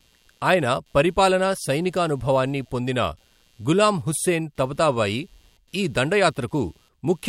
ఆయన పరిపాలనా, సైనిక అనుభవాన్ని పొందిన గులాం హుస్సేన్ తబతాబాయి ఈ దండయాత్రకు ముఖ్య